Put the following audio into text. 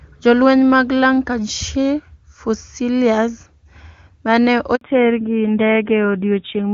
Jolweny mag Lancashire Fusiliers, ma ne oter gi ndege e odiechieng'